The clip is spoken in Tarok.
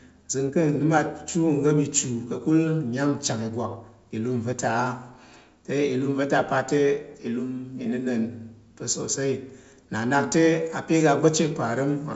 nzəng ka̱ nəm achu wop ichu ka̱kul nyam nchang ìgwak ka̱ lum va̱ta- a te ilum vata pate ilum izəng pa̱ sosai na nak te a pye pye ga gbapchi aparəm nra